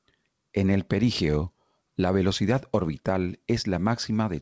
En el perigeo la velocidad orbital es la máxima de